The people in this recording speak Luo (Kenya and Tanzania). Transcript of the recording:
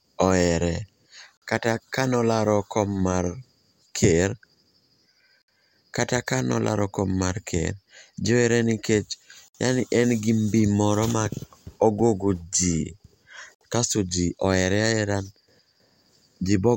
ohere. Kata kane olaro kom mar ker kata kane olaro kom mar ker ji ohere nikech yani en gi mbi moro ma ogogoji kasto ji ohere ahera ji